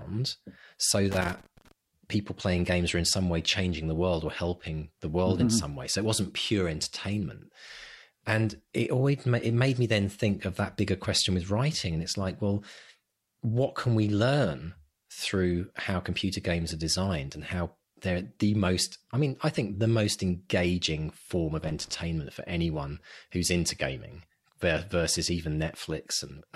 so that people playing games were in some way changing the world or helping the world mm-hmm. in some way. So it wasn't pure entertainment. And it always ma- it made me then think of that bigger question with writing. And it's like, well, what can we learn through how computer games are designed and how they're the most i mean i think the most engaging form of entertainment for anyone who's into gaming versus even netflix and